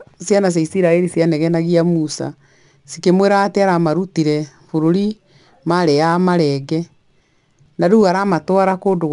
ciana cia iciraĩri cianegenagia Musa cikĩmwiraga amarutire bũrũri marĩyaga marenge, na rĩu aramatwara